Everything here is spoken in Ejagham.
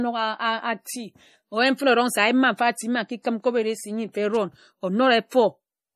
anōk ati oyen fene erong se ayip ma mfa ati mfa nki kim cup eresi n̄yi erón onōd ēfor